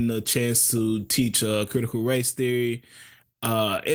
the chance to teach uh, critical race theory. Uh, and